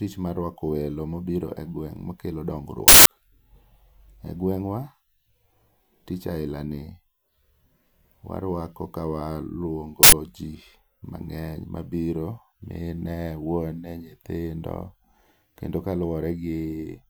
tich mar rwako welo ma obiro e gweng' makelo dongruok. E gweng'wa tich ailani waruako ka waluongoji mang'eny mabiro, mine, wuone, nyithindo kendo kaluwore gi